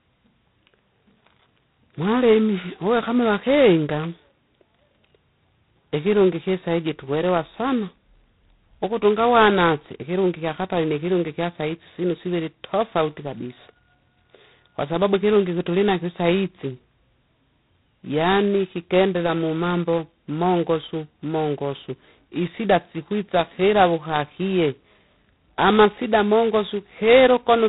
Mwalimi, uve kama vakinga, ikilungi ikisaiji tukwelewa sana, ukutu ungawanase ikilungi ikyakare nikilungi ikyasaisi syinu siviri tofauti kabisa. Kwasabau ikilungi iki tulinakyo saisi, yaani kikendela mumambo mongosu mongosu, isida sikwisa kirawu ukakie, amasida mongosu kira ukona